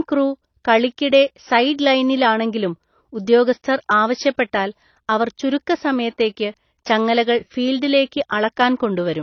Crew കളിക്കിടെ സൈഡ്‌ലൈനിലാണെങ്കിലും ഉദ്യോഗസ്ഥർ ആവശ്യപ്പെട്ടാൽ അവർ ചുരുക്ക സമയത്തേക്ക് ചങ്ങലകൾ ഫീൽഡിലേക്ക് അളക്കാൻ കൊണ്ടുവരും.